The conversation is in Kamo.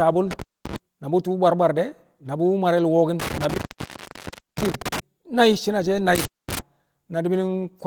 sabu̱l na bi tu̱u̱ bwar bwar de̱ na bi mware̱l wo̱ki̱n nai̱ shi̱ne̱ she̱ nai̱ na ni̱bi̱ di̱